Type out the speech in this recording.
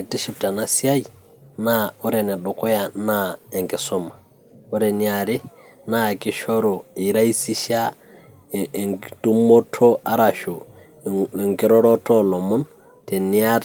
naitiship tenasiai na ore enedukuya naa enkisuma. Ore eniare, na kishoru, iraisisha enkitumoto arashu enkiroroto olomon, teniata